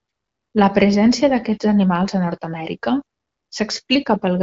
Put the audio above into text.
La presència d'aquests animals a Nord-amèrica s'explica pel